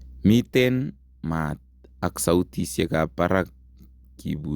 Miiten maat ak sautisieka ab barak kibuuse